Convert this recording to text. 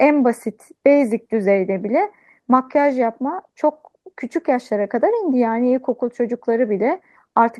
en basit, basic düzeyde bile makyaj yapma çok küçük yaşlara kadar indi. Yani ilkokul çocukları bile artık